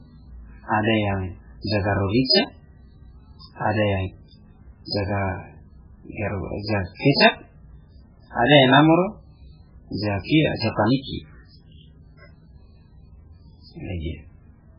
ada yang ja garo rica ada yang jaga garo ja kecap ada yang namoro ja kia ja paniki manege